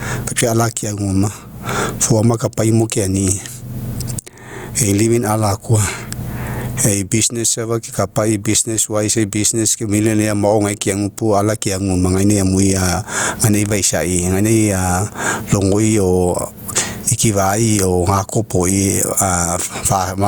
papiau ala keagu oma foama kapaimo ke ani ei alako'a, ei bisnes safa kekapai, bisnes ke mao gae ke agu puo ala keagu oma, gaina amui a gaina faisa, gaina lagoi o ikifai o gakopoga